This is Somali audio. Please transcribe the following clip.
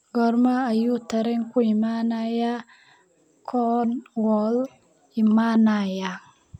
Goorma ayuu tareenku imanayaa Cornwall imanayaa?